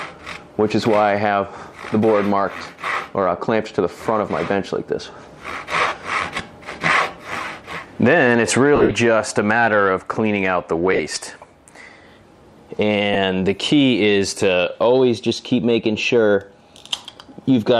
which is why I have the board marked or uh, clamped to the front of my bench like this. Then it's really just a matter of cleaning out the waste. And the key is to always just keep making sure you've got